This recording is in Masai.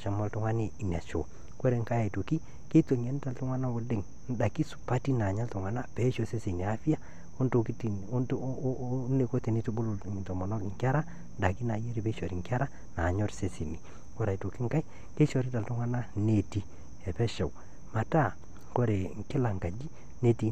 eshomo ltungani ina shoo, kore inkae aitoki, keitengenita ltungana oleng, indaki supati naanya ltungana peisho seseni apyaa oo neiko teneitubulu intomonok inkerra, indaki naaji peishori inkerra naanyorr sesemi, kore aitoki inkae keishorita ltungana neeti epesheu metaa kore kila nkaji netii